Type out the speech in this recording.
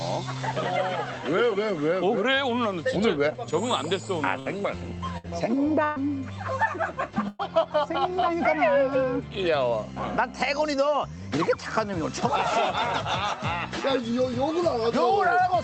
고마워. 왜왜 왜? 어 그래 오늘 나는 진짜 오늘 왜? 적응 안 됐어 오늘. 아 정말. 생방. 생방이잖아. 귀여워. 난 태곤이 너 이렇게 착한 놈이 오늘 처음 알았어. 야, 요, 욕을 안 하고. 욕을 안 하고